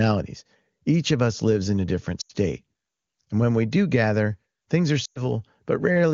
personalities. Each of us lives in a different state. And when we do gather, things are civil, but rarely